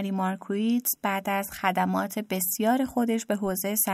مارکویتز، بعد از خدمات بسیار خودش به حوزه